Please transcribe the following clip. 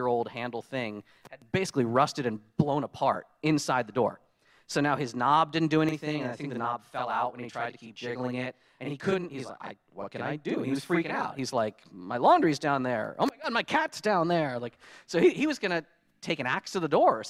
old handle thing, had basically rusted and blown apart inside the door. So now his knob didn't do anything, and I think the knob fell out when he tried to keep jiggling it, and he couldn't. He's like, I, "What can I do?" And he was freaking out. He's like, "My laundry's down there. Oh my god, my cat's down there!" Like, so he, he was gonna take an axe to the door or